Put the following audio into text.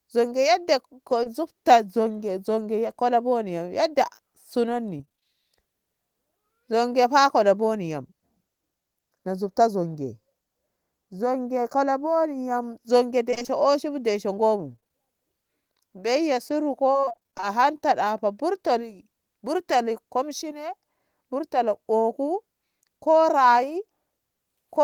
zonge yadda ko zubto zonge, zonge kolaboni yam yadda sunanni zongefa kolaboni yam ko zubto zonge, zonge zonge kolaboni yam zonge ndeshe oshibu ndeshe ngo bu be'e ya suro ko ko a hanta ɗako burtali burtali komshine burtali oku ko rayi ko